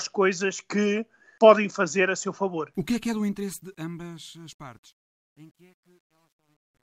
coisas que podem fazer a seu favor. O que é que é do interesse de ambas as partes? Em que é que elas podem